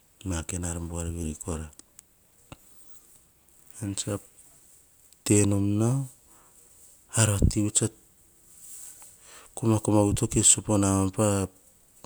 ma kain ar buar veri kora. Evian tsa te nom nau, kokoma vi to kes sopo na wan pa